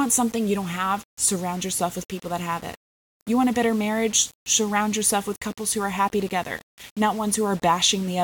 want something you don't have? Surround yourself with people that have it. You want a better marriage? Surround yourself with couples who are happy together, not ones who are bashing the